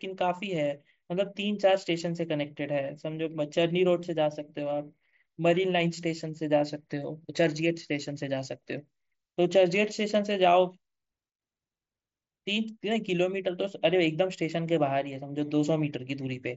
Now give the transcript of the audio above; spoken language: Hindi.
काफी है मतलब तीन चार स्टेशन से कनेक्टेड है समझो चरनी रोड से जा सकते हो आप मरीन लाइन स्टेशन से जा सकते हो चर्चगेट स्टेशन से जा सकते हो तो चर्चगेट स्टेशन से जाओ तीन तीन किलोमीटर तो अरे एकदम स्टेशन के बाहर ही है समझो दो सौ मीटर की दूरी पे